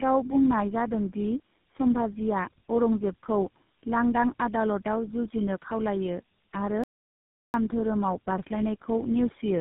बुंनाय जादों दि सम्भाजीआ औरंजेबखौ लांदां आदालतआव जुजिनो खावलायो आरो इस्लाम धोरोमाव बारस्लायनायखौ नेवसियो।